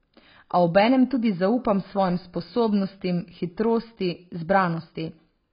A obenem tudi zaupam svojim sposobnostim, hitrosti, zbranosti.